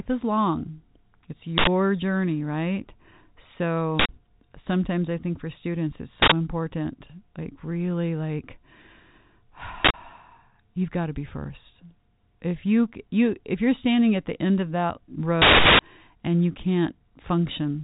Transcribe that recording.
is long, it's your journey, right? So sometimes I think for students, it's so important, like, really, like, you've got to be first. If you you if you're standing at the end of that road and you can't function,